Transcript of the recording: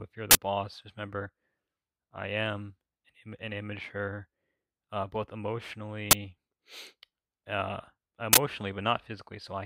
if you're the boss, just remember, I am an, an immature, uh, both emotionally, uh, emotionally, but not physically. So I